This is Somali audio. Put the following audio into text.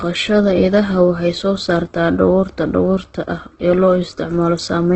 Dhaqashada idaha waxay soo saartaa dhogorta dhogorta ah ee loo isticmaalo samaynta